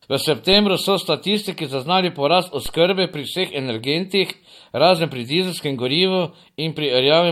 V septembru so statistiki zaznali porast oskrbe pri vseh energentih, razen pri dizelskemu gorivu in pri rjavemu